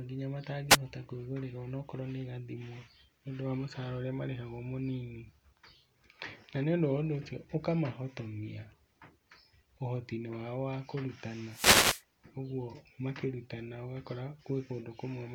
nginyamatangĩhota nginya kwĩgũrĩra gathimũ nĩũndũ wa mũcara ũrĩa marĩhagwo mũnini, na nĩũndũ wa ũndũ ũcio ũkamahotithia ũhotinĩ wao wa kũrutana, ũguo makĩrutana kũrĩ kũndũ kũmwe